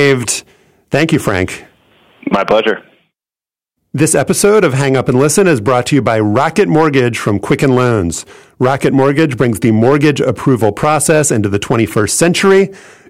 Saved? Thank you, Frank. My pleasure. This episode of Hang Up and Listen is brought to you by Rocket Mortgage from Quicken Loans. Rocket Mortgage brings the mortgage approval process into the 21st century.